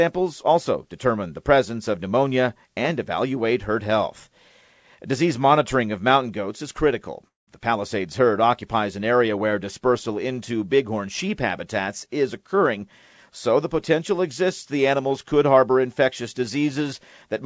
samples also determine the presence of pneumonia and evaluate herd health. Disease monitoring of mountain goats is critical. Palisades herd occupies an area where dispersal into bighorn sheep habitats is occurring, so the potential exists the animals could harbor infectious diseases that